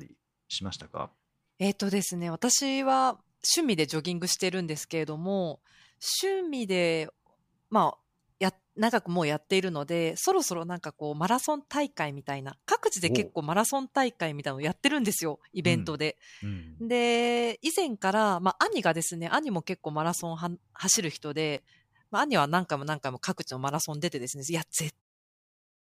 りしましたかえっとですね、私は趣味でジョギングしてるんですけれども、趣味で、まあ、や、長くもうやっているので、そろそろなんかこう、マラソン大会みたいな、各地で結構マラソン大会みたいなのをやってるんですよ、イベントで。うんうん、で、以前から、まあ、兄がですね、兄も結構マラソンは走る人で、まあ、兄は何回も何回も各地のマラソン出てですね、いや、絶対楽しいから出た